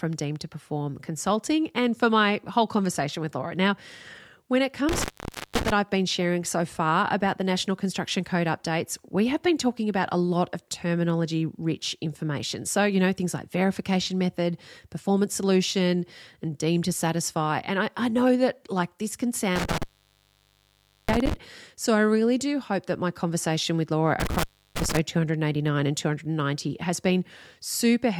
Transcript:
from Deemed to Perform Consulting and for my whole conversation with Laura. Now, when it comes I've been sharing so far about the National Construction Code updates, we have been talking about a lot of terminology rich information. So, you know, things like verification method, performance solution, and deemed to satisfy. And I, I know that like this can sound So I really do hope that my conversation with Laura 289 and 290 has been super